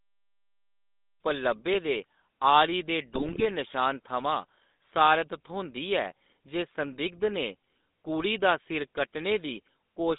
जे शरीर उप्पर लब्भे दे आरी दे डूंह्‌गे नशान थमां सारत थ्होंदी ऐ जे संदिग्ध ने कुड़ी दा सिर कट्टने दी